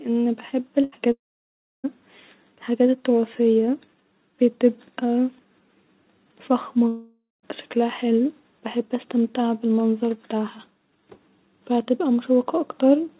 لان بحب الحاجات الحاجات التراثيه بتبقي-فاخمه بتبقي شكلها حلو-بحب استمتع بالمنظر بتاعها-فا هتبقي مشوقه اكتر